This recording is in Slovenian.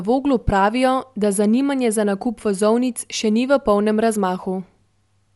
Voglu pravijo, da zanimanje za nakup vozovnic še ni v polnem razmahu.